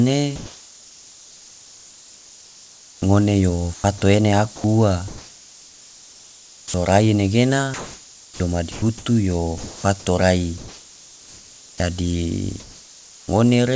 ne ngone yo fato ene aku ua, sorai nagena jou madihutu yo fato rai, dadi ngone